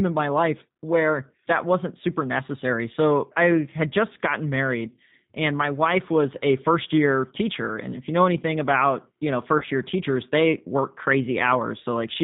in my life where that wasn't super necessary so i had just gotten married and my wife was a first year teacher and if you know anything about you know first year teachers they work crazy hours so like she